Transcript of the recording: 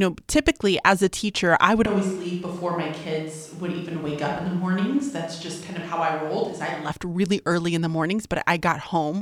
know, typically as a teacher, I would always leave before my kids would even wake up in the mornings. That's just kind of how I rolled is I left really early in the mornings, but I got home